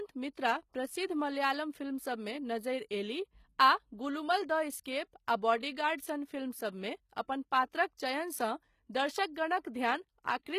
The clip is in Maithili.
मित्रा प्रसिद्ध मलयालम फिल्मसबमे नजरि अयलीह, आ गुलुमल द एस्केप आ बॉडीगार्ड सन फिल्म सबमे अपन पात्रक चयनसँ दर्शकगणक ध्यान आकृष्ट